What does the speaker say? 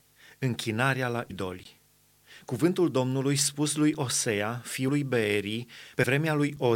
Închinarea la idoli. Cuvântul Domnului spus lui Osea, fiul lui Beeri, pe vremea lui